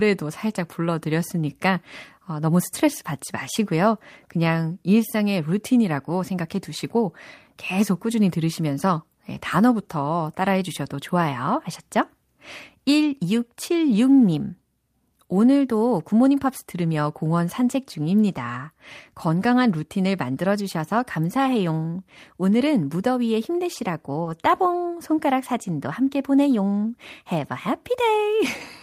노래도 살짝 불러드렸으니까 어, 너무 스트레스 받지 마시고요. 그냥 일상의 루틴이라고 생각해 두시고 계속 꾸준히 들으시면서 예, 단어부터 따라해 주셔도 좋아요. 아셨죠? 1676님. 오늘도 굿모닝 팝스 들으며 공원 산책 중입니다. 건강한 루틴을 만들어주셔서 감사해용 오늘은 무더위에 힘내시라고 따봉 손가락 사진도 함께 보내용 Have a happy day!